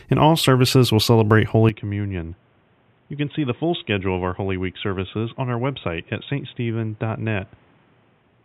and all services will celebrate Holy Communion. You can see the full schedule of our Holy Week services on our website at ststephen.net.